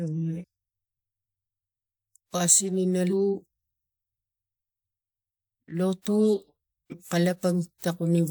pasine na lotu kalapang takuning